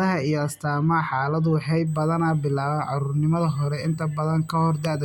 iyo astaamaha xaaladdu waxay badanaa bilaabaan carruurnimada hore, inta badan ka hor da'da